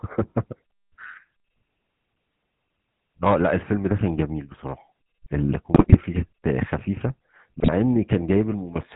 اه لا الفيلم ده كان جميل بصراحة الكوميديا فيه كانت خفيفة مع ان كان جايب الممثلة